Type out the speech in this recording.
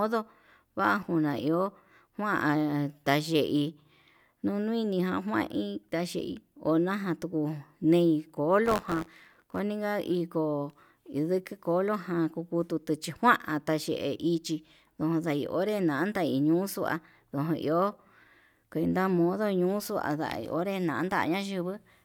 modo vanguna ihó kuan tayei, uniján kuan hí ndayei onajan nduku nii kolo ján, kueninga iko'o induki kolo ján kukutu chikuan taye'í ichí nondei onré ndanda yuxua noño'o kuenta modo ñuxua anda onre nandai nayungu